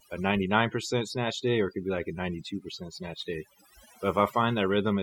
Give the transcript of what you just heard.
a 99% snatch day or it could be like a 92% snatch day. But if I find that rhythm,